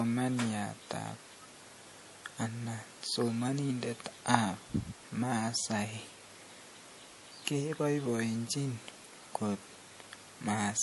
kipsomaniatab anan somonindetab masaek keboibornchin kot